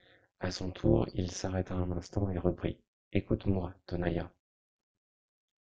À son tour, il s’arrêta un instant et reprit: « Écoute-moi, Tonaïa.